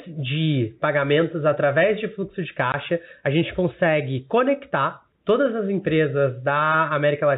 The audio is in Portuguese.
de pagamentos, através de fluxo de caixa, a gente consegue conectar todas as empresas da América